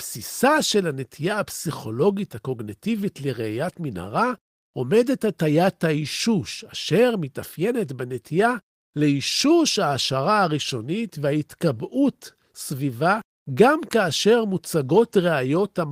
בבסיסה של הנטייה הפסיכולוגית הקוגנטיבית לראיית מנהרה עומדת הטיית האישוש, אשר מתאפיינת בנטייה לאישוש ההשערה הראשונית וההתקבעות סביבה גם כאשר מוצגות ראיות